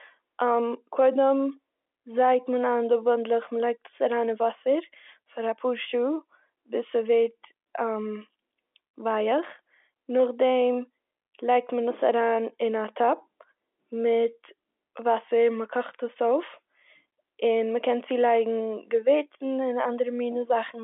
קודם זייט מען איין די בונדלעך- מ'לייגט עס אריין אין וואסער פאר אפאר שעה ביז ס'ווערט ווייעך, נאכדעם לייגט מען עס אריין אין א טאפ מיט וואסער און מ'קאכט עס אויף און מ'קען צולייגן געווירצן און אנדערע מינע זאכן,